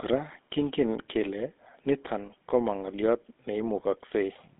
koraa kingen kele niton koma ngolyoot neimukaksei